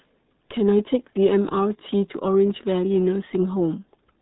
Can I Take The M R T to Orange Valley Nursing Home